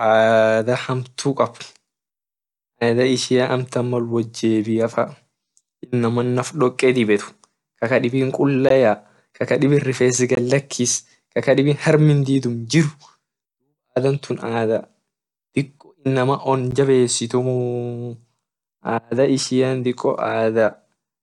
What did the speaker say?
adha hamtu kabd adha amtan mal wojebiafa amtan naf doke dibet kadibidin kula yaa ka kadibi refes gadlakis ka kadibi harmi didum jir dado tun dado adha inama on jabesitumuu adha ishiane adha